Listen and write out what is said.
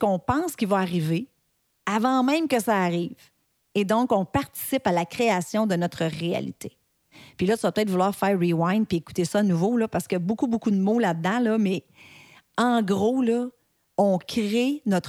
qu'on pense qui va arriver avant même que ça arrive. Et donc, on participe à la création de notre réalité. Puis là, tu vas peut-être vouloir faire rewind puis écouter ça à nouveau, là, parce qu'il y a beaucoup, beaucoup de mots là-dedans, là, mais en gros, là, on crée notre